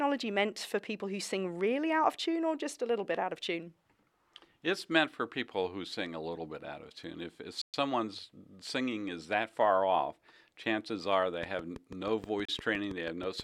technology meant for people who sing really out of tune or just a little bit out of tune? It's meant for people who sing a little bit out of tune. If, if someone's singing is that far off, chances are they have no voice training, they have no